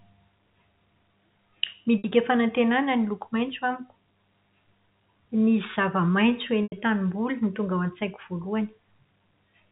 Midika fanantenana ny loko maitso amiko. Ny zava-maitso eny an-tanimboly no tonga ao an-tsaiko voalohany.